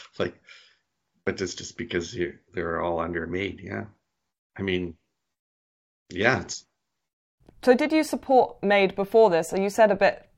like but it's just because they're all under MAID, Yeah, I mean, yeah. It's... So, did you support MAID before this? So you said a bit